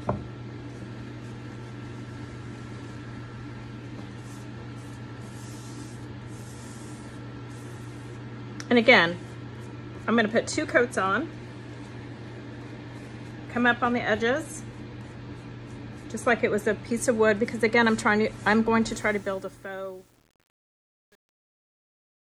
And again, I'm gonna put two coats on, come up on the edges, just like it was a piece of wood, because again, I'm trying to, I'm going to try to build a faux butcher block look.